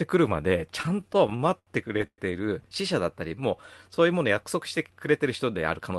くるまで、ちゃんと待ってくれている死者だったり、もう、そういうものを約束してくれてる人である可能